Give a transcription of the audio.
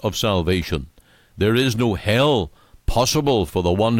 of salvation. There is no hell possible for the one